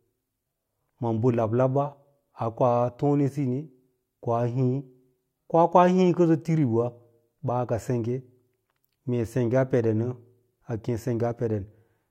ko tonesiyi ni koa hii, kaa kea hii kənso tiribewa baa ka sengwe mee sengwe. w senggaa peve nə, a kee senggas peven